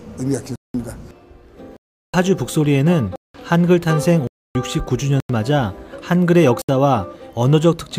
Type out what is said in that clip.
의미가 깊습니다. 파주 북소리에는 한글 탄생 569주년을 맞아 한글의 역사와 언어적 특징